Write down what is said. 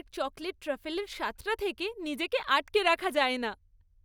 Chocolate ট্রাফলের স্বাদটা থেকে নিজেকে আটকে রাখা যায় না।